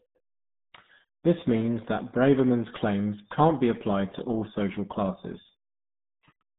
This means that Braverman's claims can't be applied to all social classes.